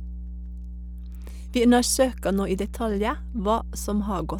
- Vi undersøker nå i detalj hva som har